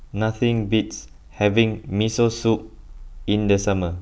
nothing beats having Miso Soup in the summer